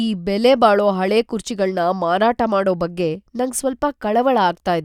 ಬೆಲೆಬಾಳೋ ಹಳೇ ಕುರ್ಚಿಗಳ್ನ ಮಾರಾಟ ಮಾಡೋ ಬಗ್ಗೆ ನಂಗ್‌ ಸ್ವಲ್ಪ ಕಳವಳ ಆಗ್ತಾ ಇದೆ.